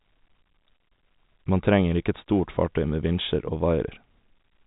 Man trenger ikke et stort fartøy med vinsjer og vairer.